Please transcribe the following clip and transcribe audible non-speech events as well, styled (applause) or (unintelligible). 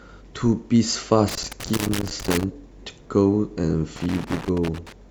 (noise) (unintelligible) Skin Ceuticals and Fibogel